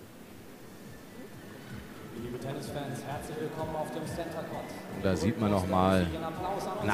Liebe Tennisfans, herzlich willkommen auf dem Center Court. Und da sieht man nochmal